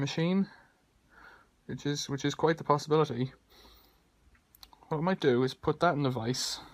machine, which is which is quite the possibility. What I might do is put that in the vise,